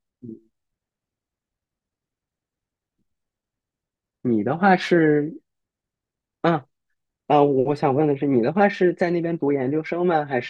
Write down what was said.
嗯你的话是，啊啊，我想问的是，你的话是在那边读研究生吗？还